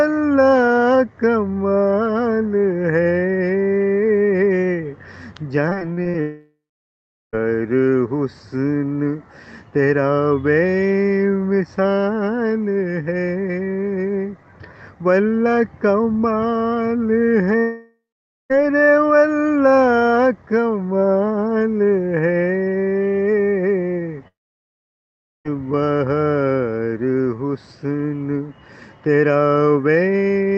वल्ला कमाल है जान बहर हुसन तेरा वे मिसाल है वल्ला कमाल है अरे वल्ला कमाल है बहर हुसन तेरा वे